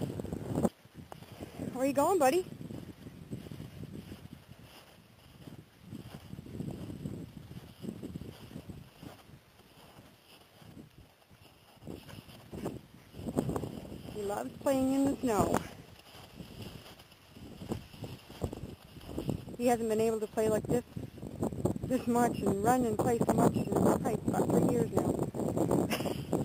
Where are you going, buddy? He loves playing in the snow. he hasn't been able to play like this this much and run and play so much in probably about three years now.